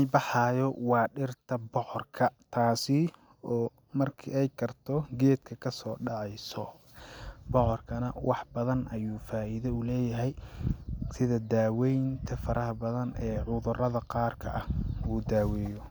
baxaayo waa dhirta bocorka taasi oo marki ay karto geedka kasoo dheceyso bocorka nah wax badan ayuu faida u leyahy sida daweeynta faraha badan ee cudurada qaarka ah uu daaweeyo